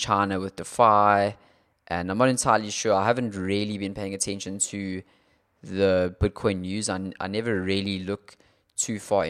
China with DeFi, and I'm not entirely sure. I haven't really been paying attention to the Bitcoin news. I, I never really look too far